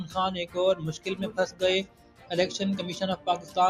खान एक और मुश्किल में फंस गए इलेक्शन कमीशन ऑफ पाकिस्तान